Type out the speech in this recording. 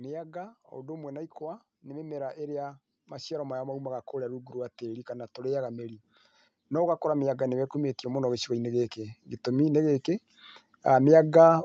Mĩanga o ũndũ ũmwe na ikwa nĩ mĩmera ĩrĩa maciaro marĩa moimaga kũrĩa rungu rwa tĩĩri kana tũrĩaga mĩri no ũgakora mĩanga nĩyo ĩkumĩtio mũno gicigoinĩ gĩkĩ gĩtũmi nĩ gĩki, mĩanga